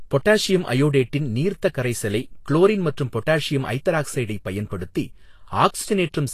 potassium அயோடேட்டின் நீர்த்த கரைசலை குளோரின் மற்றும் பொட்டாசியம் ஐதாரக்சைடைப் பயன்படுத்தி ஆக்சிசனேற்றம்